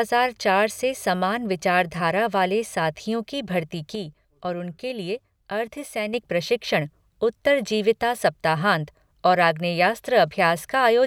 हजार चार से समान विचारधारा वाले साथियों की भर्ती की और उनके लिए अर्धसैनिक प्रशिक्षण, उत्तरजीविता सप्ताहांत और आग्नेयास्त्र अभ्यास का आयोजन